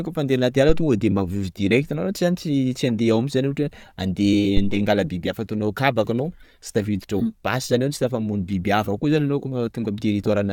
koafa andeha anaty ala ao tonga de mavozo direct, anao zany tsy tsy andeha ao mintsy zany anao ohatra hoe andeha andeha angala biby hafa ataonao kabaka anao, tsy tafiditra ao, basy zany anao tsy tafa amono biby hafa koa zany koafa tonga aminy territoire